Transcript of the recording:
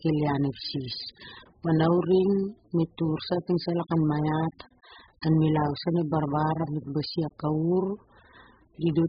kel ian ep sis ma na u ring met tar sa ting lakan maiat han milau sa on ep barbar basi a kawas ap di dot